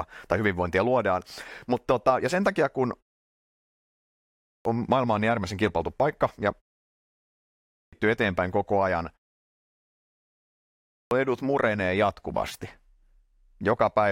tai hyvinvointia luodaan. Mut tota, ja sen takia, kun on, maailmaan niin äärimmäisen kilpailtu paikka ja kehittyy eteenpäin koko ajan, kilpailuedut murenee jatkuvasti. Joka päivä